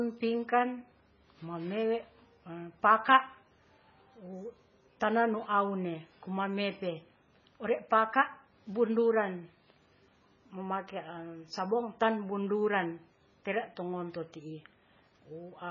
pingkan mamewe paka, wu tanah no awune kumamepe ore psks bunduran mamake sabong tan bunduran tera to ngonto ti'i wu